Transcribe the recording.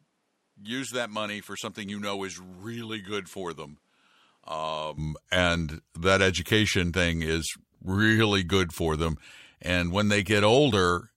use that money for something you know is really good for them, um, and that education thing is really good for them. And when they get older,